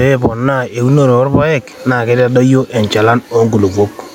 eponaa eunore oorpaek naa keitadoyio enchalan oo nkulupuok